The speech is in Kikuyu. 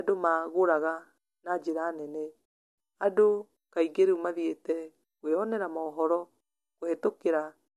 andũ magũraga na njĩra nene, andũ kaingĩ rĩu mathiĩte kwĩyonera mohoro kũhetũkĩra